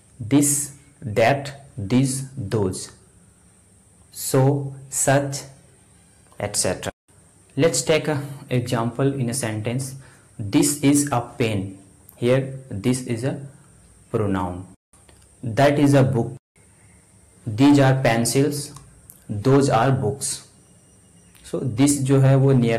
this, that, these, those, so, such, etc. let's take a example in a sentence this is a pen here this is a pronoun that is a book these are pencils those are books so so, this जो है वो near